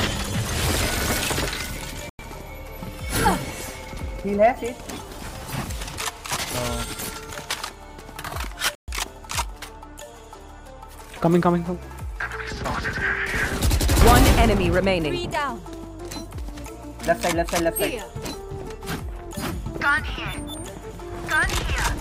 Heal है फिर Coming, coming, coming. One enemy remaining. Three down. Left side, left side, left side. Here. Gun here. Gun here.